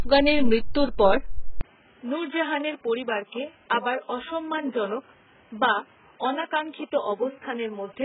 আফগানের মৃত্যুর পর নুরজাহানের পরিবারকে আবার অসম্মানজনক বা অনাকাঙ্ক্ষিত অবস্থানের মধ্যে